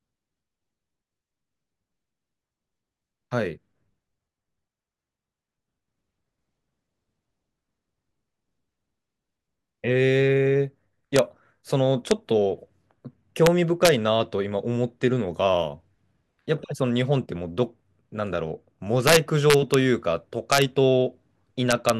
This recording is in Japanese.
はい。えー、いや、その、ちょっと、興味深いなと今思ってるのが、やっぱりその日本ってもうど、なんだろう、モザイク状というか、都会と田舎